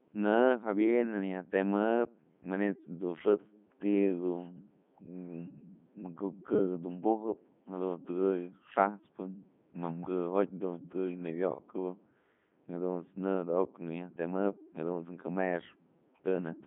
Në jawi'in nënyëtëmëp manyt's dun xët's ti'i dun ko kë'ë dun bujëp jadunt's tëkënyëp xajt'spë mamkëjtyë dun tëkëy nawyokëbë y jadunt's në jada'ok nëyajtëmëp jadunt's këmëxëp të najk